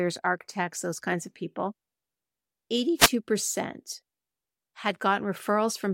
architects, those kinds of people, 82% had gotten referrals from